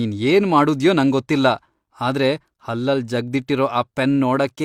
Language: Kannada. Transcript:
ನೀನ್ ಏನ್ ಮಾಡುದ್ಯೋ ನಂಗೊತ್ತಿಲ್ಲ, ಆದ್ರೆ ಹಲ್ಲಲ್ ಜಗ್ದಿಟ್ಟಿರೋ ಆ ಪೆನ್ ನೋಡಕ್ಕೇ